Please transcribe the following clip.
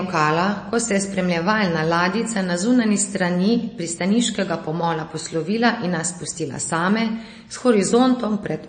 jokala, ko se je spremljevalna ladjica na zunanji strani pristaniškega pomola poslovila in nas pustila same, s horizontom pred